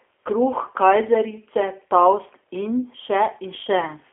Kruh, kajzerice, toast in še in še.